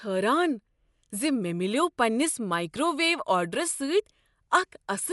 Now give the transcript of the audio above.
حٲران ز مےٚ ملیوٚو پنٛنس مایکروویو آرڈرس سۭتۍ اکھ اصٕل